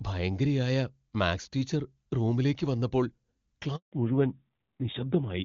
ഭയങ്കരിയായ maths teacher റൂമിലേക്ക് വന്നപ്പോൾ class മുഴുവൻ നിശ്ശബ്ദമായി.